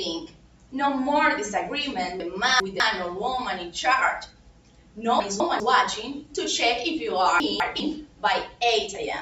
think, no more disagreement with the man or woman in charge no one is watching to check if you are in by 8 a.m.